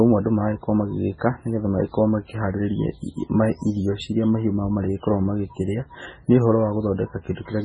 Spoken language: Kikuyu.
ũmwe andũ maragĩkorwo magĩgĩka, nĩgetha makorwo makĩharĩrĩria irio ciria mahiũ mao marĩkoragwo makĩria, nĩ ũhoro wa gũthondeka kĩndũ kĩrĩa